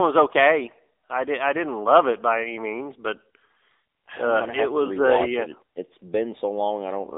was okay. I did. I didn't love it by any means, but it was a. It. It's been so long, I don't